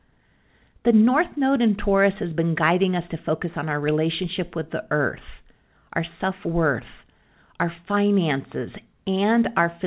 The North Node in Taurus has been guiding us to focus on our relationship with the Earth, our self worth, our finances, and our